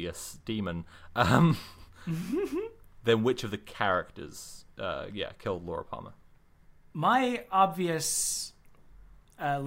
obvious demon, um, then which of the characters, uh, yeah, killed Laura Palmer? My obvious uh,